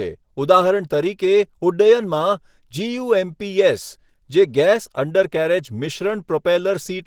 ઉદાહરણ તરીકે ઉડ્ડયનમાં, 'જીયુએમપીએસ', જે 'ગેસ અંડરકેરેજ મિશ્રણ પ્રોપેલર